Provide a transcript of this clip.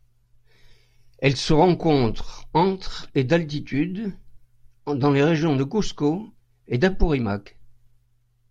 Elle se rencontre entre et d'altitude dans les régions de Cuzco et d'Apurímac.